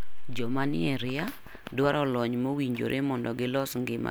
Joma nie ria dwaro lony mowinjiore mondo gilos ngima